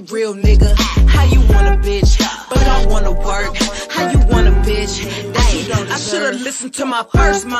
real nigga. How you want a bitch, but don't wanna work? How you want a bitch that you don't deserve? I should've listened to my first